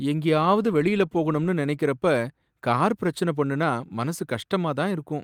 எங்கேயாவது வெளியில போகணும்னு நனைக்கறப்ப, கார் பிரச்சனை பண்ணுனா மனசு கஷ்டமா தான் இருக்கும்.